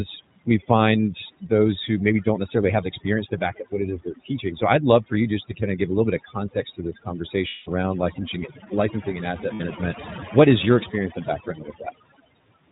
we find those who maybe don't necessarily have the experience to back up what it is they're teaching. So I'd love for you just to kind of give a little bit of context to this conversation around licensing, licensing and asset management. What is your experience and background with that?